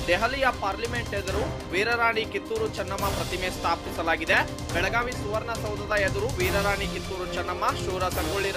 ದೆಹಲಿಯ ಪಾರ್ಲಿಮೆಂಟ್ ಎದುರು ವೀರರಾಣಿ ಕಿತ್ತೂರು ಚೆನ್ನಮ್ಮ ಪ್ರತಿಮೆ ಸ್ಥಾಪಿಸಲಾಗಿದೆ ಬೆಳಗಾವಿ ಸುವರ್ಣಸೌಧದ ಎದುರು ವೀರರಾಣಿ ಕಿತ್ತೂರು ಚೆನ್ನಮ್ಮ ಶೂರ ಸಂಗೊಳ್ಳಿ